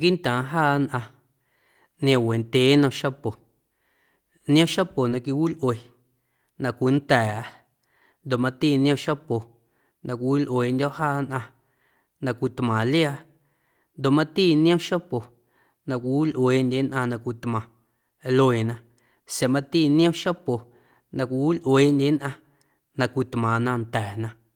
Naquiiꞌntaaⁿ jaa nnꞌaⁿ niom wendyee nnom xapo niom xapo na quiwilꞌue na cwinda̱a̱ꞌa ndoꞌ mati niom xapo na cwiwilꞌueeꞌndyo̱ jaa nnꞌaⁿ na cwitmaaⁿ liaa ndoꞌ mati niom xapo na cwiwilꞌueeꞌndye nnꞌaⁿ na cwitmaⁿ lueena sa̱a̱ mati xapo na cwiwilꞌueeꞌndye nnꞌaⁿ na cwitmaaⁿna nda̱a̱na.